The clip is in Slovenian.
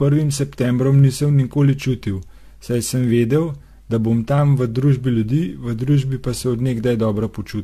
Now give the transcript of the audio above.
prvim septembrom nisem nikoli čutil, saj sem vedel, da bom tam v družbi ljudi, v družbi pa se od nekdaj dobro počutim.